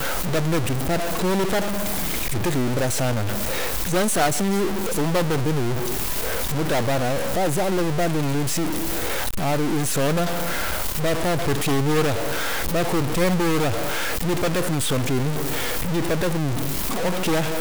ngab neh jum pat, koole pat, ii teu keu in bra saa naa, zan nsaa sen geu, obu ban bob bini gu? Meuri ta baa naa, baa zaa legu baa leun leum sii, aah rii in sona. baa pan peudke beu wora, baa kon tembeu wora, nii pat da kum sonke neh, nii pat da kum okkeyaa,